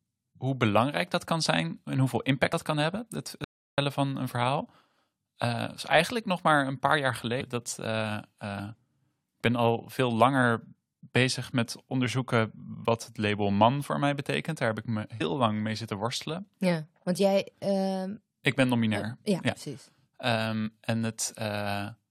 hoe belangrijk dat kan zijn en hoeveel impact dat kan hebben, het, het vertellen van een verhaal. Uh, is eigenlijk nog maar een paar jaar geleden. Dat, ik ben al veel langer bezig met onderzoeken wat het label man voor mij betekent. Daar heb ik me heel lang mee zitten worstelen. Ja, want jij. Ehm, ik ben nominair. Ja, ja, precies. Ehm, en het, eh,